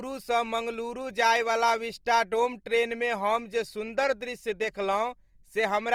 मंगलुरु जायवला विस्टाडोम ट्रेनमे हम जे सुन्दर दृश्य देखलहुँ से हमरा